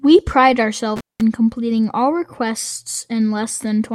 We pride ourselves in completing all requests in less than twenty